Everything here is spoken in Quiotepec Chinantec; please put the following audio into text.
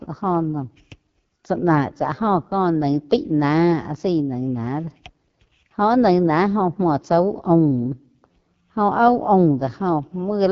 chá náh tsá áh jo jóh naig pai nah áh zaí naig ná do jó áh naig ná jo múo tsá úh aum jóh áh úh aum do jóh muo gá